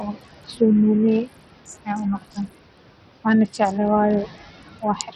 u noqdan, o laso noleye ee u noqdan, wana jeclehe wayo waa